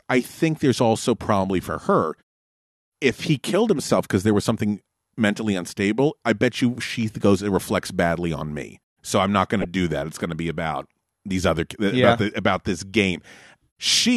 I think there's also probably for her, if he killed himself because there was something mentally unstable, I bet you she goes it reflects badly on me. So I'm not going to do that. It's going to be about these other yeah. about, the, about this game she,